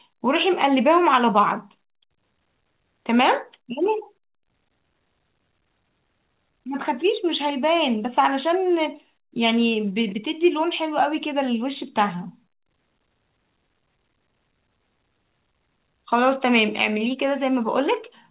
وروحي مقلباهم على بعض تمام ما تخافيش مش هيبان بس علشان يعني ب- بتدي لون حلو قوي كده للوش بتاعها خلاص تمام اعمليه كده زي ما بقولك